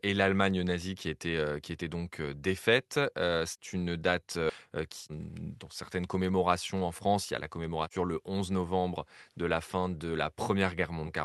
l'Allemagne nazie qui était, qui était donc défaite. c'est une date qui, mm, dans certaines commémorations en France, il y a la commémoration le 11 novembre de la fin de la Première Guerre mondiale